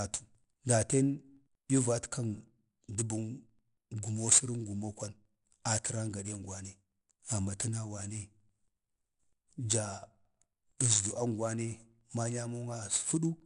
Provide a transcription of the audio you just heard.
daten yuu vatkan dəban gumo səran gumokwan a təran gadən ngwane, amma təna wanee ja əzdu angwane manyamoona fədu,